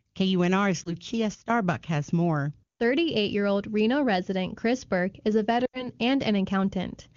KUNR's Lucia Starbuck has more. 38 year old Reno resident Chris Burke is a veteran and an accountant.